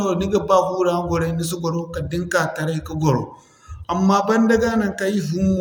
ni ga ba fuu ra gwaray ni si gwaro kala day ni ka taray ka gwaro. Amma banda ga naŋkaŋ ir fun